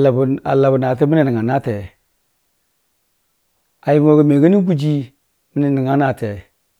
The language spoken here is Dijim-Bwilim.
alabə naate mənii anəng nga naate ayəmgo me gənə gʊjii mənii anəngnga naatee